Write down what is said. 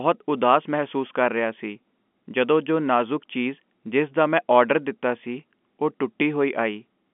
ਬਹੁਤ ਉਦਾਸ ਮਹਿਸੂਸ ਕਰ ਰਿਹਾ ਸੀ ਜਦੋਂ ਜੋ ਨਾਜ਼ੁਕ ਚੀਜ਼ ਜਿਸ ਦਾ ਮੈਂ ਆਰਡਰ ਦਿੱਤਾ ਸੀ, ਉਹ ਟੁੱਟੀ ਹੋਈ ਆਈ।